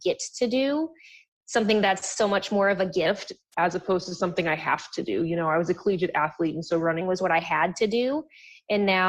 get to do, something that's so much more of a gift as opposed to something I have to do. You know, I was a collegiate athlete and so running was what I had to do and now